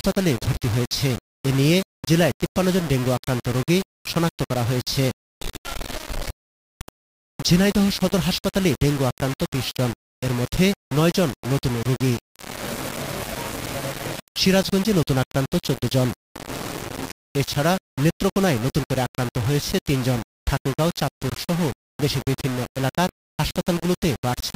হাসপাতালে ভর্তি হয়েছে এ নিয়ে জেলায় তিপ্পান্ন জন ডেঙ্গু আক্রান্ত রোগী শনাক্ত করা হয়েছে ঝিনাইদহ সদর হাসপাতালে ডেঙ্গু আক্রান্ত বিশ জন এর মধ্যে নয় জন নতুন রোগী সিরাজগঞ্জে নতুন আক্রান্ত চোদ্দ জন এছাড়া নেত্রকোনায় নতুন করে আক্রান্ত হয়েছে তিনজন ঠাকুরগাঁও চাঁদপুর সহ দেশের বিভিন্ন এলাকার হাসপাতালগুলোতে বাড়ছে